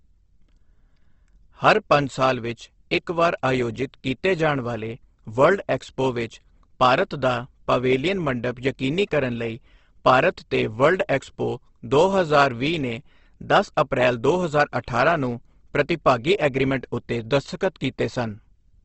ਹਰ ਪੰਜ ਸਾਲ ਵਿੱਚ ਇੱਕ ਵਾਰ ਆਯੋਜਿਤ ਕੀਤੇ ਜਾਣ ਵਾਲੇ ਵਰਲਡ ਐਕਸਪੋ ਵਿੱਚ ਭਾਰਤ ਦਾ ਪਵੇਲੀਅਨ ਮੰਡਪ ਯਕੀਨੀ ਕਰਨ ਲਈ ਭਾਰਤ ਤੇ ਵਰਲਡ ਐਕਸਪੋ ਦੋ ਹਜ਼ਾਰ ਵੀਹ ਨੇ ਦਸ ਅਪ੍ਰੈਲ ਦੋ ਹਜ਼ਾਰ ਅਠਾਰਾਂ ਨੂੰ ਪ੍ਰਤੀਭਾਗੀ ਐਗਰੀਮੈਂਟ ਉੱਤੇ ਦਸਤਖ਼ਤ ਕੀਤੇ ਸਨ।